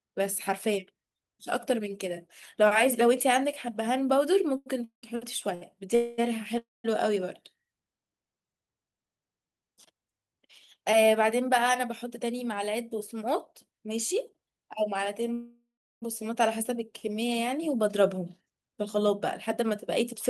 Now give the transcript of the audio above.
بس حرفيا مش اكتر من كده لو عايز لو انت عندك حبهان باودر ممكن تحطي شويه بتدي ريحه حلوه قوي برضه آه بعدين بقى انا بحط تاني معلقه بقسماط ماشي او معلقتين بقسماط على حسب الكميه يعني وبضربهم في الخلاط بقى لحد ما تبقى ايه تتفرم